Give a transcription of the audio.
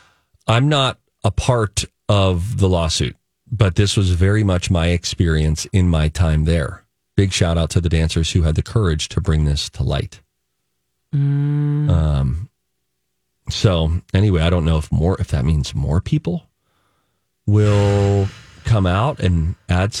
I'm not a part of the lawsuit, but this was very much my experience in my time there. Big shout out to the dancers who had the courage to bring this to light. Mm. Um, so anyway, I don't know if more if that means more people will come out and add